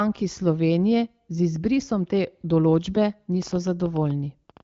Banki Slovenije z izbrisom te določbe niso zadovoljni.